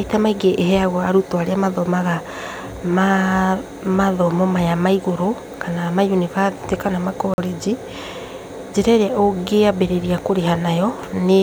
maita maingĩ ĩheagwo arutwo arĩa mathomaga mathomo maya ma igũrũ kana mayunibathĩtĩ kana makorĩnji, njĩra ĩrĩa ũngĩambĩrĩria kũrĩha nayo nĩ